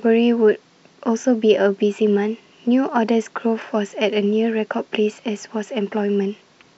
February would also be A busy month new orders growth was at A near record pace as was employment